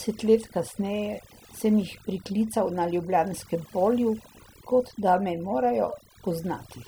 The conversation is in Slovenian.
let kasneje sem jih priklical na Ljubljanskem polju, kot da me morajo poznati.